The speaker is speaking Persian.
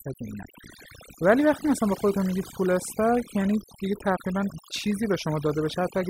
اینم ولی وقتی مثلا به خودتون میگید فول استک یعنی دیگه تقریبا چیزی به شما داده بشه حتی اگه